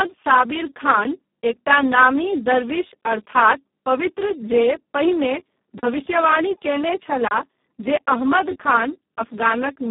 साबिर खान, एकटा नामी दरवीश अर्थात पवित्र जे पहिने भविष्यवाणी कयने छलाह जे अहमद खान अफगानक